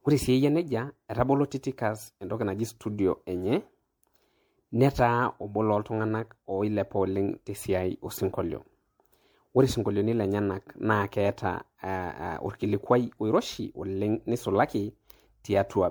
Ore sii eyia neija, etabolo tychicus entoki naji studio enye, netaa obo looltung'anak oilepa oleng' te siai osinkolio. Ore isinkoliotin lenyenak naa keeta olkilikuai oiroshi oleng' neisulaki tiatua